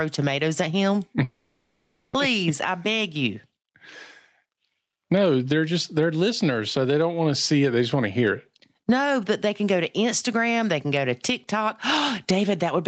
tomatoes at him. Please, I beg you. No, they're just, they're listeners. So they don't want to see it. They just want to hear it. No, but they can go to Instagram. They can go to TikTok. David, that would